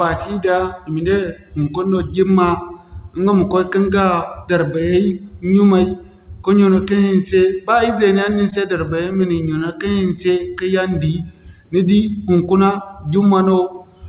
basi nda i ma ne hiŋkuna Jumaa ɲga ma koy ka ɲga darbay ɲumay, ka ɲuna ka hinse ba izeno yaŋ no ni se darbayay ma ni ɲuna ka hinse, ka yandi. Ni di hiŋkuna Jumaa no,